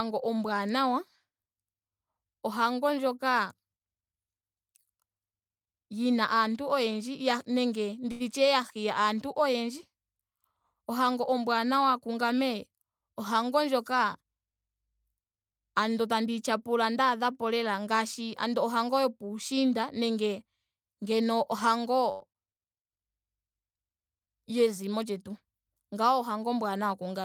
ombwaanawa ohango ndjoka yina aantu oyendji nenge nditye ya hiya aantu oyendji. Ohango ombwaanawa kungame andola ohango ndjoka tayi tyapula ndaadhapo nawa lela andola ngaashi ohango yopuushiinda nenge andola ohango yezimo lyetu. Ngawo ohango ombwaanaa kungame.